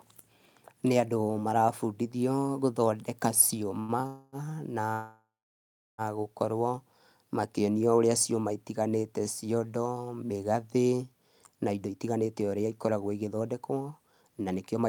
Nĩ andũ marabundithio gũthondeka ciũma, na gũkorwo makĩonio ũrĩa ciũma itiganĩte, ciondo, mĩgathĩ, na indo itiganĩte ũrĩa ikoragwo igĩthondekwo, na nĩkĩo